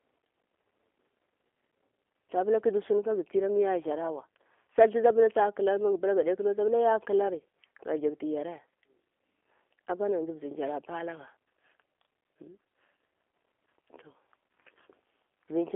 ta pullaga ƙatu suni kara tsira mi ya zarawa sal tuta pila ta ƙalari muga pita gade ƙalwa tsa pila ya ƙalari ga jaktu yara ya apani antu zamƙar a palaga zimkyar